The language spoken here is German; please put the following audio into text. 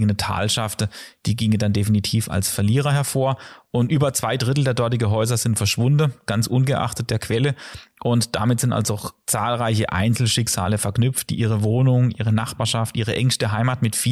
Talschaft, die ginge dann definitiv als Verlierer hervor. Und über zwei Drittel der dortigen Häuser sind verschwunden, ganz ungeachtet der Quelle. Und damit sind also auch zahlreiche Einzelschicksale verknüpft, die ihre Wohnung, ihre Nachbarschaft, ihre engste Heimat mit vielen